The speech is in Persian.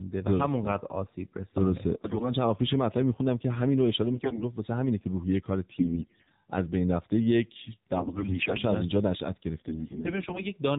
و درسته. همونقدر آسیب رسانه درسته اتفاقا چند وقت پیش مطلب میخوندم که همین رو اشاره میکرد میگفت واسه همینه که روحیه کار تیمی از بین رفته یک در واقع ریشه رو از اینجا بله. نشأت گرفته میدونه ببین شما یک